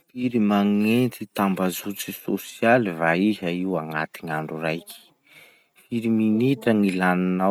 Impiry magnenty tambazotra sosialy va iha io agnaty gn'andro raiky? Firy minitra gny laninao